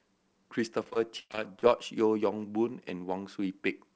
Christopher Chia George Yeo Yong Boon and Wang Sui Pick